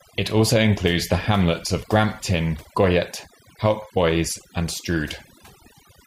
It also includes the hamlets of Gramptinne, Goyet, Haut-Bois, and Strud.